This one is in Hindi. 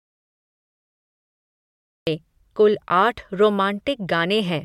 में, कुल आठ रोमांटिक गाने हैं.